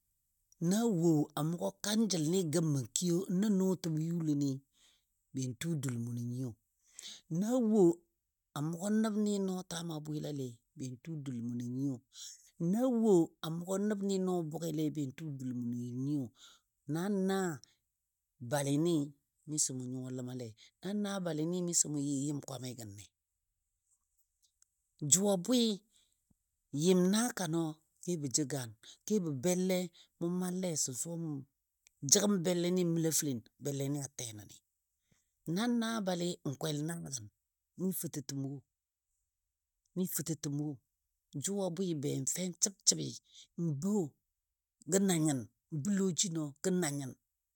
na wo a mʊgɔ kanjəl ni gəm mə kiyo nə nɔɔtəm yʊləni, ben tu dulmʊno nyiyo, na wo a mʊgɔ bəbni nɔo tama bwela lei be tu dul mʊno nyiyo, na wo a mʊgɔ nəbni nɔɔ bʊge lei ben tu dulmʊno nyiyo. Nan naa balɨnɨ miso mʊ nyuwa ləmale, nan naa balɨni miso mʊ yɨ yɨm kwamigənle. Jʊ a bwɨ yɨm naakanɔ kəbɔ belle mʊ mallei sən suwa mʊn jəgəm belle ni məla fəlen belle ni a tenəni, nan naa balɨ n kwel naa gən mi fətəm wo, mi fətəm wo jʊ a bwi ben fe səb səbi n bou gəna nyin, n bou lɔ jino gəna nyin